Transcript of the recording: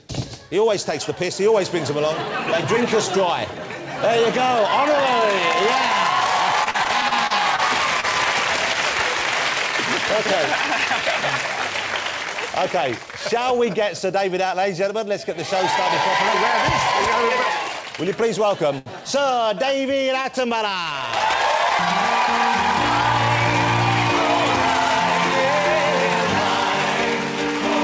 He always takes the piss, he always brings them along. They drink us dry. There you go, honorary, yeah. okay. Okay, shall we get Sir David out, ladies and gentlemen? Let's get the show started properly. Will you please welcome Sir David Attenborough?